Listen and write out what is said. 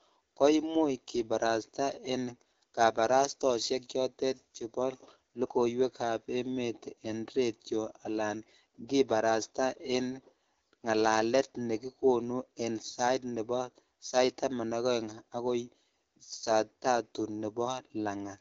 ko imuchh kiparasta en kaparastaoshek chotet chebo lokowek ab emet en redio alan kiparastaa en ngalalet nekikonu an sait nebo nebo saitaman ak oeng akoi saa tatu nebo langat.